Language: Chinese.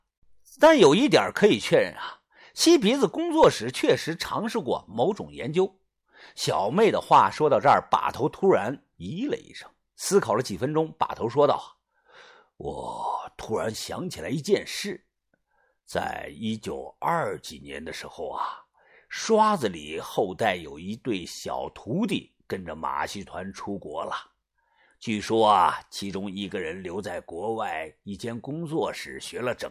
但有一点可以确认啊。吸鼻子工作室确实尝试过某种研究。小妹的话说到这儿，把头突然咦了一声，思考了几分钟，把头说道：“我突然想起来一件事，在一九二几年的时候啊，刷子李后代有一对小徒弟跟着马戏团出国了。据说啊，其中一个人留在国外一间工作室学了整